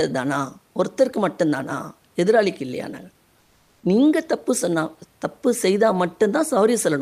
தானா ஒருத்தருக்கு மட்டும்தானா எதிராளிக்கு இல்லையா நாங்கள் நீங்கள் தப்பு சொன்னால் தப்பு செய்தால் மட்டும்தான் சாரி சொல்லணும்